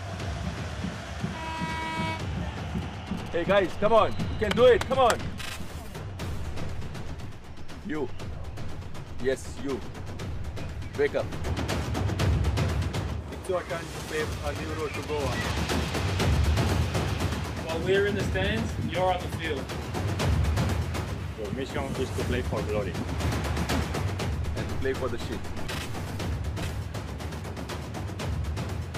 Hey guys, come on. You can do it, come on. You. Yes, you. Wake up. Victor play a Road to Goa. While we're in the stands, you're on the field. Your mission is to play for glory. And play for the shit.